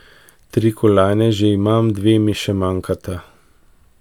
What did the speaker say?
Tri kolajne že imam, dve mi še manjkata.